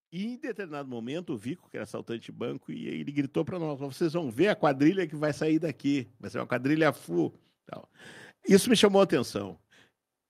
E em determinado momento, o Vico, que era assaltante de banco, e ele gritou para nós: "Vocês vão ver a quadrilha que vai sair daqui, vai ser uma quadrilha full". Isso me chamou a atenção.